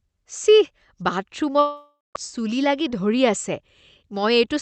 চিঃ! বাথৰুমৰ চুলি লাগি ধৰি আছে। মই এইটো